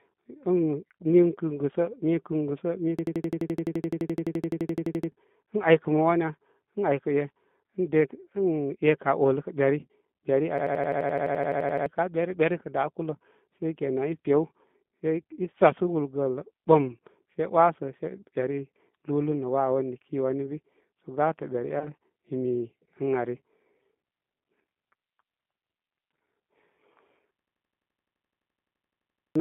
ən mi kiplusn gusə, mi kiplusn gūsə, mi ən aykə mo wan ya ən aykə be, ən ekə aa alə kə beri beri aa aykə aa beri rə beri kə da kūlə se kena i pew i sasu wul gol lə, bum sə wasə sə beri lūlūn nə wawani nə ki wani ən bi sə gə beri ar mi mi ən ari wanə